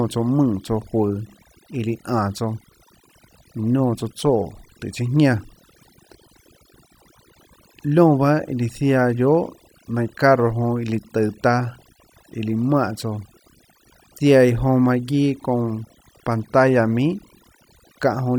tsouã mønè juøå iã líã ánå tsouã niónã tsouã tsoè tùhå chiâ jiánã liónã bahâ iã lùã ziaã guiohà nainhå carro jonã iã lùã tøå taâ iã líã manè tsouã ziaã iã jonã manã guiâ çounã pantalla minhà çáhã jonã